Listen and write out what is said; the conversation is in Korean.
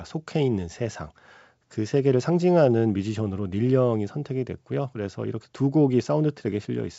속해 있는 세상. 그 세계를 상징하는 뮤지션으로 닐 영이 선택이 됐고요. 그래서 이렇게 두 곡이 사운드 트랙에 실려